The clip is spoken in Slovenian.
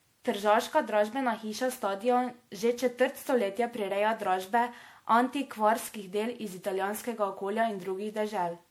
Tržaška dražbena hiša Stadion že četrt stoletja prireja dražbe antikvarskih del iz italijanskega okolja in drugih dežel.